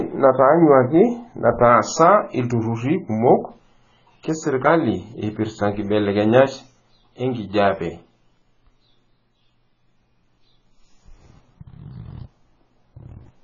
nataanyuaki nataasa ilturruri kumok leserkali eipirta nkibelekenyat enkijiepe.